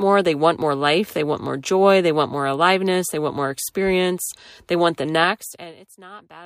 more they want more life they want more joy they want more aliveness they want more experience they want the next and it's not bad